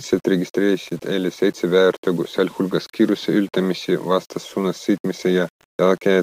registreerisid eile seitse väärtegu, sealhulgas kiiruseületamisi, vastassuunas sõitmise ja jalakäijatele